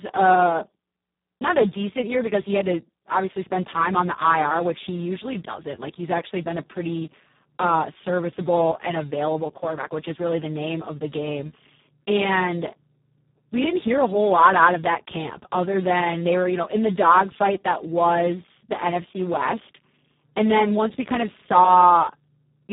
a, uh, not a decent year because he had to obviously spend time on the IR, which he usually doesn't. Like he's actually been a pretty uh, serviceable and available quarterback, which is really the name of the game. And we didn't hear a whole lot out of that camp other than they were, you know, in the dogfight that was the NFC West. And then once we kind of saw, you